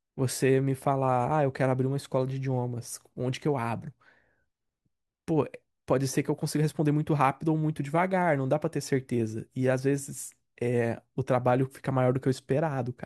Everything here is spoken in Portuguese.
você me falar, ah, eu quero abrir uma escola de idiomas, onde que eu abro? pô, pode ser que eu consiga responder muito rápido ou muito devagar, não dá pra ter certeza. E às vezes é, o trabalho fica maior do que o esperado,